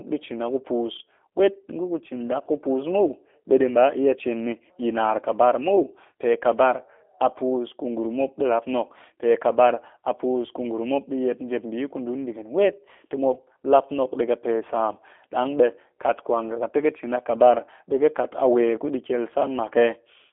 ɗi cin a ku puus, wet ngu ku cin ɗak ku puus muw ɓe ɗi mba iya cin ni yi nnar ƙabar muw pe ƙabar a puus ku ngurum mop ɗi lap nok, pe ƙabar a puus. ku ngurum mop ɗi yet njep mbii ku dun ɗigin wet ti mop lap nok ɗii ƙɨ pee sam ɗang ɓe kat kwa nga ka te ka cin a ƙabar ɓe ka kat a wee ku ɗii kyel sang mak eh?